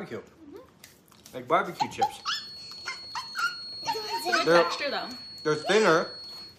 barbecue. Mm -hmm. Like barbecue chips. They're, texture though. They're mm. thinner.